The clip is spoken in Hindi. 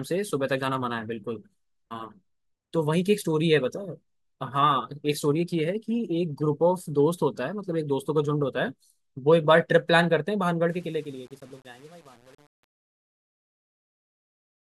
से सुबह तक जाना मना है बिल्कुल हाँ तो वहीं की एक स्टोरी है बता हाँ एक स्टोरी की है कि एक ग्रुप ऑफ दोस्त होता है मतलब एक दोस्तों का झुंड होता है वो एक बार ट्रिप प्लान करते हैं भानगढ़ के किले के लिए कि सब लोग जाएंगे भाई भानगढ़ जाएंगे सब लोग दिल्ली के